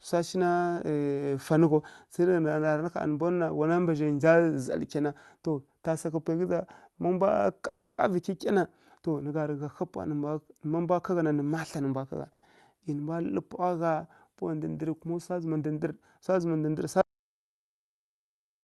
swa shi na fanǝ ghaw, sai ra-ra ƙha nǝ mbwa nuna wana mbazǝ ndza zalǝ kaina, to tasaghǝ pwai ghǝza, má mbwa kavǝ kykya na, to nǝ ghá rǝ gha há pawa má mbwa ká gha na, nǝ mathla nǝ mbwa ká gha. Nǝ mbwa lǝlǝrǝ pawa ghá pawa ndǝɗǝrǝ kuma swa zǝma ndǝdǝrǝ, swa zǝma ndǝdǝrǝ, swa